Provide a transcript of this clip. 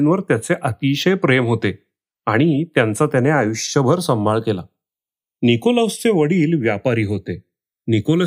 त्याचे अतिशय प्रेम होते आणि त्यांचा त्याने आयुष्यभर सांभाळ केला निकोलसचे वडील व्यापारी होते निकोलसचे